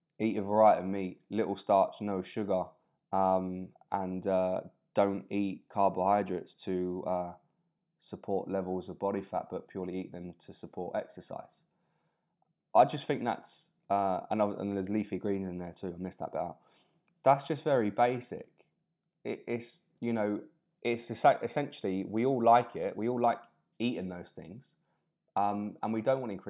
eat a variety of meat, little starch, no sugar, um, and uh, don't eat carbohydrates to uh, support levels of body fat, but purely eat them to support exercise. I just think that's uh, and, and, there's leafy greens in there too. I missed that bit out. That's just very basic. It, it's you know it's essentially we all like it. We all like eating those things, um, and we don't want to increase